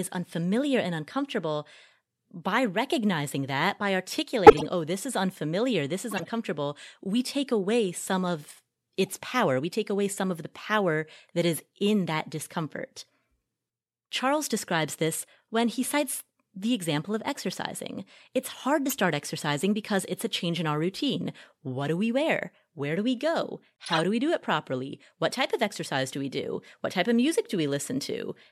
is unfamiliar and uncomfortable, by recognizing that, by articulating, oh, this is unfamiliar, this is uncomfortable, we take away some of its power. We take away some of the power that is in that discomfort. Charles describes this when he cites the example of exercising. It's hard to start exercising because it's a change in our routine. What do we wear? Where do we go? How do we do it properly? What type of exercise do we do? What type of music do we listen to?